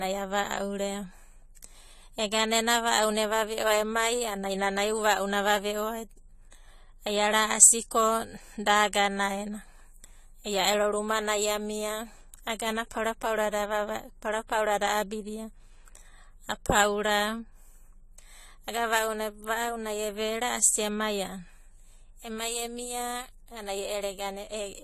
va'au rea. Egana ena va'auna ai ava ve'o ko da agana aena. Ai a'ero rumanai amia, agana paura paurada a'abidia a paura agava'una va'auna eve'o era'asi emai a'ana, emai emia a'anai e'ero